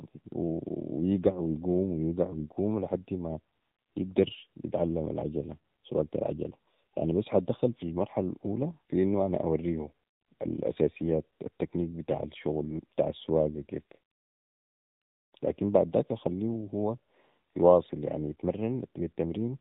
يقع ويقوم ويقع ويقوم لحدي مايقدر يتعلم العجله سواقه العجله يعني بس ح ادخل في المرحلة الاولي في انو أنا اوريهو الاساسيات التكنيك بتاع الشغل بتاع السواقه كيف لكن بعداك اخليهو هو يواصل يتمرن بي التمرين